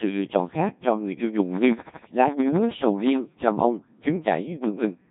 sự lựa chọn khác cho người tiêu dùng như lá dứa, sầu riêng, rằm bông – trứng chảy, vân vân.